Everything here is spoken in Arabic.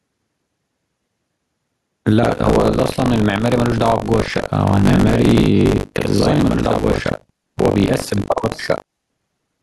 لا هو ال- أصلا المعماري ملوش دعوة بجوه الشقة هو المعماري كديزاين ملوش دعوة بجوه الشقة هو بيقسم فقرات الشقة